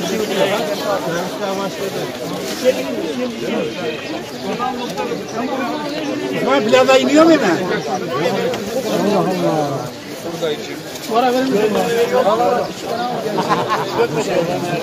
Ama plaza iniyor mu hemen? Allah Allah.